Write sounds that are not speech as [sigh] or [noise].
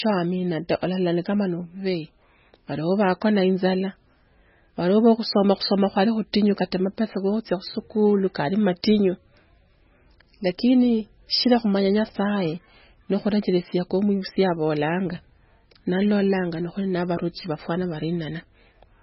so uamini taa, olala ni kama ne ububeyi nobakho ne injala oli wa kusoma, kusoma kwali butinyi, kwali na mapesa ko khuchia muskuli kali matinyu. Lakini shikila khumanya nyasaye no kurekelesia muibisi abolanga, nalola [unintelligible] naboruchi bafwana bariena taa